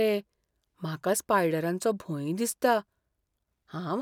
रे! म्हाका स्पायडरांचो भंय दिसता. हांव